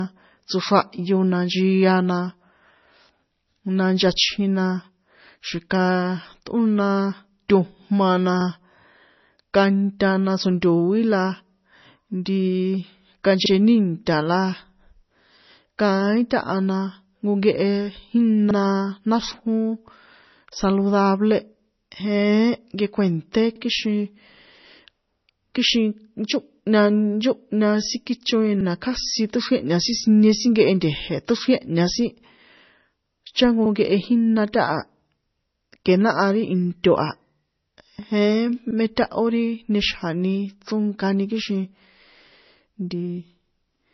tsoxrahyo na, nchia na, na nchachjin na, xi̱kaaaaa, ṭꞌóna tojma na, kanta na tsjo̱nto̱í la, ntiiiii, kanchenìnta̱ la, kaín táha na nko nkehe jína náxrjón saludable, jeén nkekuènṭé kixin, kixin nchónhña nchónhña sin kíchóni na casi ṭóxriènhña sin sinie sin nkehe nte̱je̱, ṭóxriènhà sin, chá nko nkehe jína táha, ke náha ri into a, jeén mé táhó ri nixjani chronkani kixin, ntiiii,